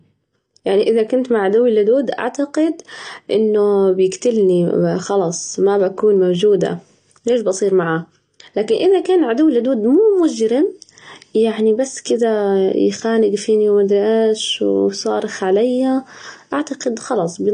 يعني إذا كنت مع عدوي اللدود، أعتقد إنه بيجتلني خلاص ما بكون موجودة، ليش بصير معه؟ لكن إذا كان عدوي اللدود مو مجرم يعني بس كده يخانق فيني، وما أدري إيش، وصارخ علي، أعتقد خلاص